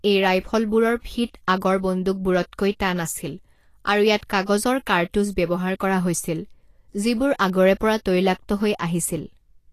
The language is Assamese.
এই ৰাইফলবোৰৰ ফিট আগৰ বন্দুকবোৰতকৈ টান আছিল, আৰু ইয়াত কাগজৰ কাৰ্টুজ ব্যৱহাৰ কৰা হৈছিল যিবোৰ আগৰে পৰা তৈলাক্ত হৈ আহিছিল।